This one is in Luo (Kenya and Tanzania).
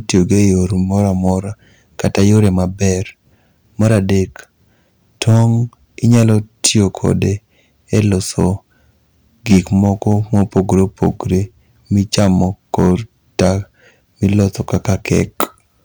tiyogo e yor moramora kata yore maber. Maradek, tong' inyalo tiyo kode e loso gik moko mopogore opogre michamo kor ta, miloso kaka kek.